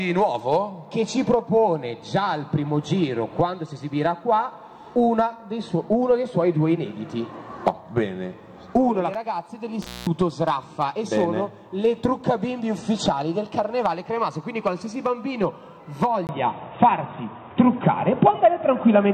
di nuovo? Che ci propone già al primo giro, quando si esibirà qua, dei su- uno dei suoi due inediti. Oh, bene uno la... ragazze dell'istituto Sraffa e Bene. sono le truccabimbi ufficiali del carnevale cremaso. quindi qualsiasi bambino voglia farsi truccare, può andare tranquillamente